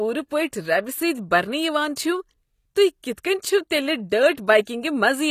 پوٗرٕ پٲٹھۍ ربہِ سٕتۍ برنہٕ یوان چھِوٕ تُہۍ کتھ کٔنۍ چھوٕ تیٚلہ ڈٲرٹ بایکِنٛگہِ مزٕ